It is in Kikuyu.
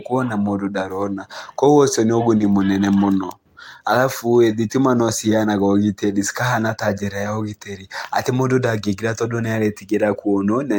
kuo na mũndũ ndarona, kuoguo ũcio nĩ ũguni mũnene mũno. Arabu-ĩ thitima no ciheanaga ũgitĩrĩ cikahana ta njĩra ya ũgitĩri atĩ mũndũ ndangĩingĩra tondũ nĩaretigĩra kuonwo na